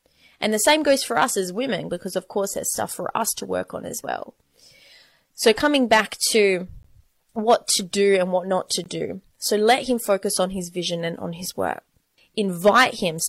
And the same goes for us as women, because of course there's stuff for us to work on as well. So coming back to what to do and what not to do. So let him focus on his vision and on his work. Invite him,